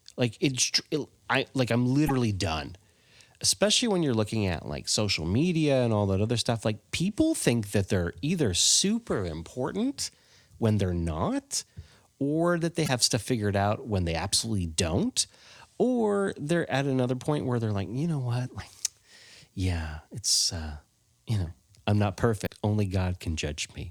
Like it's it, I like I'm literally done. Especially when you're looking at like social media and all that other stuff like people think that they're either super important when they're not, or that they have stuff figured out when they absolutely don't, or they're at another point where they're like, you know what, like, yeah, it's, uh, you know, I'm not perfect. Only God can judge me.